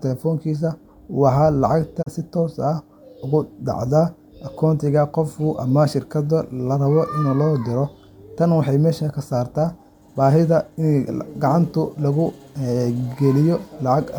taleefankiisa, waxaana lacagta si toos ah ugu dhacdaa akoonka qofka ama shirkadda la rabo in loo diro. Tani waxay meesha ka saartaa baahida in gacanta lagu geliyo lacag,